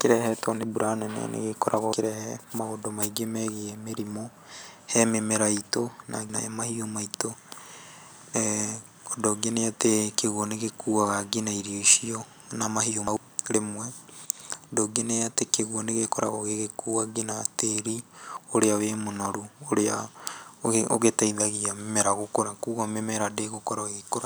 kĩrehetwo nĩ mbura nene nĩ gĩkoragwo gĩkĩrehe maũndũ maingĩ megiĩ mĩrimũ he mĩmera itũ na mahiũ maitũ, ũndũ ũngĩ nĩ atĩ kĩguũ nĩgĩkuaga nginya irio icio na mahiũ rĩmwe, ũndũ ũngĩ nĩ atĩ kĩguũ nĩgĩkoragwo gĩgĩkua nginya tĩri ũrĩa wĩ mũnoru ũrĩa ũgĩteithagia mĩmera gũgĩkũra, koguo mĩmera ndĩgũkorwo ĩgĩkũra